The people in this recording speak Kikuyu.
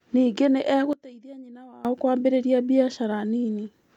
Ningĩ nĩ egũteithia nyina wao kwambĩrĩria biacara nini.